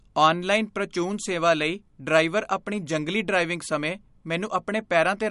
online ਪ੍ਰਚੂਨ ਸੇਵਾ ਲਈ ਡਰਾਈਵਰ ਆਪਣੀ ਜੰਗਲੀ ਡ੍ਰਾਈਵਿੰਗ ਸਮੇਂ ਮੈਨੂੰ ਆਪਣੇ ਪੈਰਾਂ 'ਤੇ